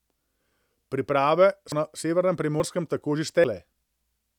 Priprave na severnem Primorskem tako že stekle.